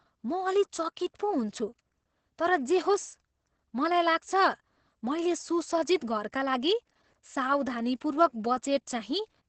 म अलि चकित पो हुन्छु, तर जे होस् मलाई लाग्छ मैले सुसज्जित घरका लागि सावधानीपूर्वक बजेटचाहिँ